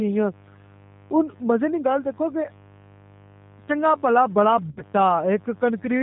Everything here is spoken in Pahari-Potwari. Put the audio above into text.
آیاں۔ ہن مزے نی گل دیکھو کے چنگا پلا بڑا بھٹتا اک کنکریٹ